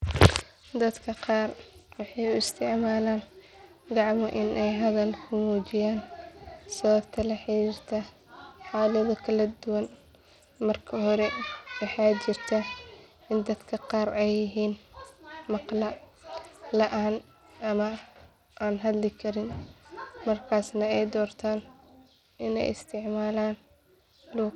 Dadka qar waxay u isticmaalaan gacmo inay hadal ku muujiyaan sababta la xiriirta xaalado kala duwan. Marka hore, waxa jirta in dadka qar yihiin maqallaan ama aan hadli karin, markaasna waxay doorbidaan inay isticmaalaan